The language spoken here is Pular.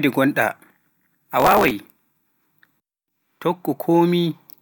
nde gonɗa, a wawaai, tokku komi